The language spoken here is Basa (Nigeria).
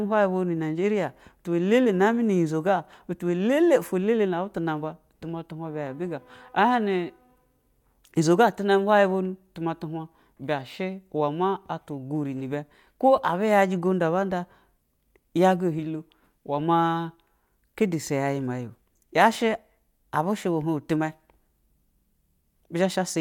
hwayi bonu nɛ nɛgɛria, butu bɛ lɛlɛ nami nu yizo ga, lɛlɛ ofwo lɛlɛ na butu. Namba, ɛ hɛin nu ni yizo ga atu nami hwan. Bunuitɛmɛ tu hwn ibɛ ghɛ atwa surɛ nɛ ibɛ, ko abu yaji gondu aba nda yaga ohilo iwe ma keda so ya iyimayɛo yɛshi abu shɛ bu hwn bɛ itɛmɛ zba zha shɛ sa